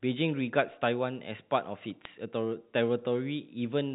Beijing regards Taiwan as part of its territory even